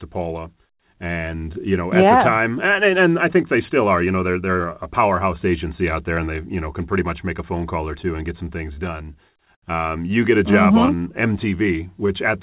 to Paula. And you know, at yeah. the time, and, and, and I think they still are. You know, they're they're a powerhouse agency out there, and they you know can pretty much make a phone call or two and get some things done. Um, you get a job mm-hmm. on MTV, which at